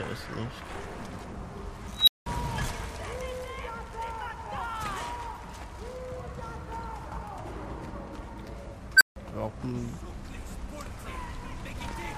es nicht. Warum?